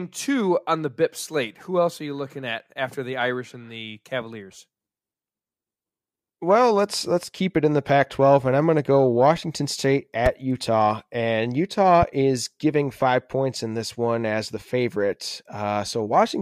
two on the BIP slate. Who else are you looking at after the Irish and the Cavaliers? Well, let's let's keep it in the Pac-12, and I'm going to go Washington State at Utah, and Utah is giving five points in this one as the favorite. Uh, so Washington